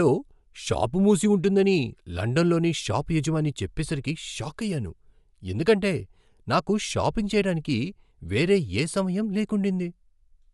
Shop మూసి ఉంటుందని లండన్లోని షాప్ యజమాని చెప్పేసరికి షాక్ అయ్యాను ఎందుకంటే నాకు షాపింగ్ చేయడానికి వేరే ఏ సమయం లేకుండింది.